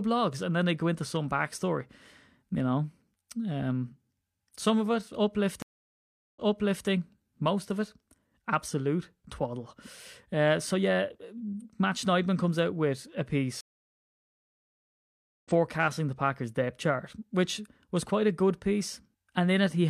Bloggs," and then they go into some backstory. You know, um, some of it uplifting, most of it absolute twaddle. Uh, so yeah, Matt Schneidman comes out with a piece forecasting the Packers depth chart, which was quite a good piece. And in it, he